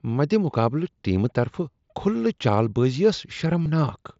مدِمقابلہٕ ٹیمہٕ طرفہٕ کھلہٕ چال بٲزی ٲس شرمناک۔